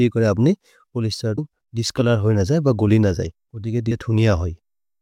कोए अबनि पोलिश्तर् दु दिस्कोलर् होइ न जै ब गोलि न जै, ओदिगे दिते दुनिअ होइ।